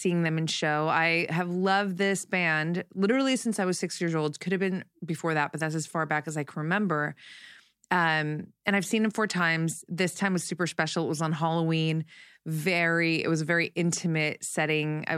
seeing them in show. I have loved this band literally since I was six years old. Could have been before that, but that's as far back as I can remember. Um, and I've seen him four times. This time was super special. It was on Halloween. Very, it was a very intimate setting. I